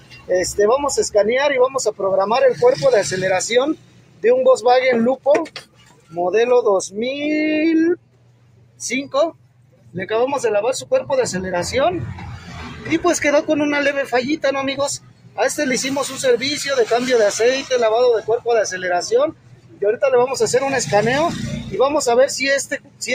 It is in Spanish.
Este, vamos a escanear y vamos a programar el cuerpo de aceleración de un Volkswagen Lupo modelo 2005. Le acabamos de lavar su cuerpo de aceleración y pues quedó con una leve fallita, ¿no amigos? A este le hicimos un servicio de cambio de aceite, lavado de cuerpo de aceleración. Y ahorita le vamos a hacer un escaneo y vamos a ver si este, si